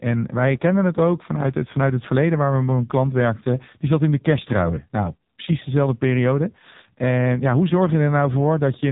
En wij kennen het ook vanuit het, vanuit het verleden waar we met een klant werkten. Die zat in de kersttrouwen. Nou, precies dezelfde periode. En ja, hoe zorg je er nou voor dat je